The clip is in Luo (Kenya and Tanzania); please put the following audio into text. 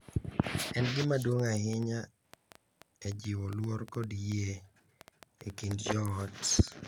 En gima duong’ ahinya e jiwo luor kod yie e kind joot.